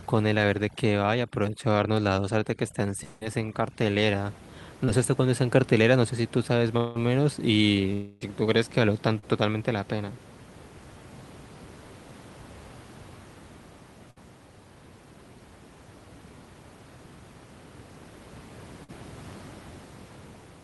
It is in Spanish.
con él, a ver de qué va, y aprovecho a darnos la 2 ahorita que está en cines en cartelera. No sé hasta cuándo está en cartelera, no sé si tú sabes más menos y si tú crees que valió tan totalmente la pena.